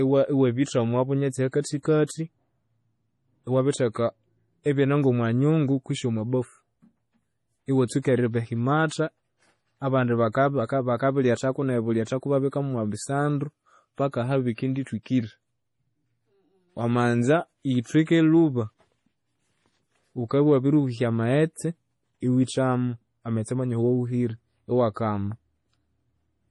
iwabitha omwabunyatsi ahakathikathi, iwabitheka, ibinengomwanyungu kwisi omwabafu. Iwatsuka eribihimatha, abandi baka bakabiryathaku neribiryathaku ibabikamulha omwabisandu paka ahabukendithwikira. Wamanza yithwike lhuba, ghukabya iwabirihuhya amaghetse iwithamu, amaghetse manyoho awahuhire, iwakama.